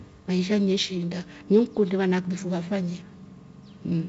Maisha ngeshinda niinkundi vana klifo vafanyia mhh